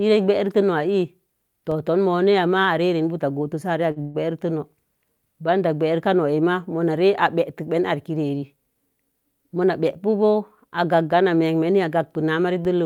i gbətə no'a iyen toto'u moma ya ireren buta gonte buta gonto sə i kə gbətə no'i. Bada gbərekə no'iren mai mare atək kə arək ra. Ma gbəpu'u, a gak-gan a mek menen n a gbəkin na maiz dəllə